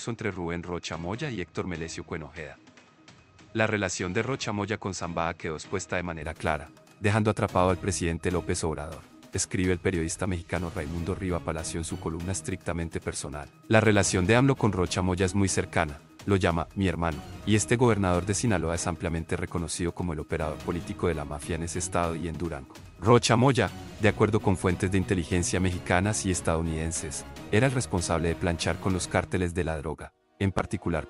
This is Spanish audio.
entre Rubén Rocha Moya y Héctor Melesio Cuenojeda. La relación de Rocha Moya con Zambada quedó expuesta de manera clara, dejando atrapado al presidente López Obrador escribe el periodista mexicano Raimundo Riva Palacio en su columna estrictamente personal. La relación de AMLO con Rocha Moya es muy cercana, lo llama mi hermano. Y este gobernador de Sinaloa es ampliamente reconocido como el operador político de la mafia en ese estado y en Durango. Rocha Moya, de acuerdo con fuentes de inteligencia mexicanas y estadounidenses, era el responsable de planchar con los cárteles de la droga, en particular